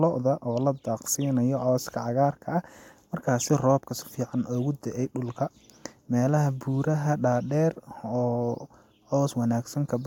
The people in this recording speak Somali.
,looda oo la daaqsiinayo cawska cagaarka ah ,markaasi roobka si fiican ugu da'e dhulka ,meelaha buuraha dhadheer oo caws wanaagsan ka